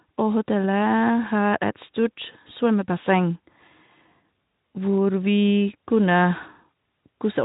Og hotellet har et stort svømmebasseng, hvor vi kunne kose